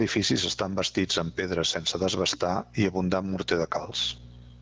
edificis estan bastits amb pedra sense desbastar i abundant morter de calç.